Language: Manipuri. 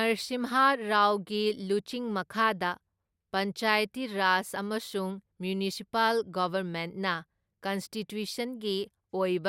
ꯅꯔꯁꯤꯝꯍꯥ ꯔꯥꯎꯒꯤ ꯂꯨꯆꯤꯡ ꯃꯈꯥꯗ ꯄꯟꯆꯥꯌꯇꯤ ꯔꯥꯖ ꯑꯃꯁꯨꯡ ꯃ꯭ꯌꯨꯅꯤꯁꯤꯄꯥꯜ ꯒꯚꯔꯃꯦꯟꯅ ꯀꯟꯁꯇꯤꯇ꯭ꯌꯨꯁꯟꯒꯤ ꯑꯣꯏꯕ